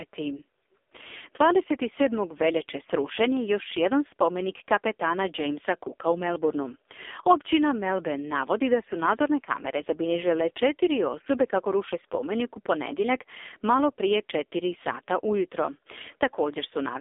McCarthy. 27. veljače srušen je još jedan spomenik kapetana Jamesa Cooka u Melbourneu. Općina Melbourne navodi da su nadzorne kamere zabilježile četiri osobe kako ruše spomenik u ponedjeljak malo prije četiri sata ujutro. Također su naveli